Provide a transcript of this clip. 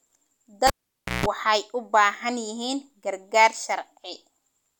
waxay u baahan yihiin gargaar sharci.